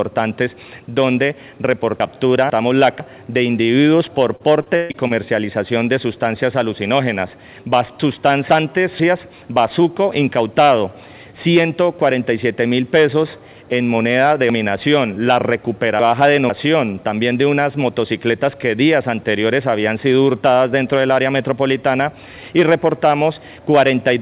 importantes donde reportamos la captura de individuos por porte y comercialización de sustancias alucinógenas. Bastantes sustancias bazuco incautado, 147 mil pesos en moneda de baja denominación, la recuperación también de unas motocicletas que días anteriores habían sido hurtadas dentro del área metropolitana y reportamos 42